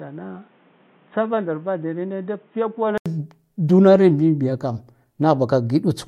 na tsa vandar vandari ne da piya kwala ba dunarabin biya kam nah baka giɗa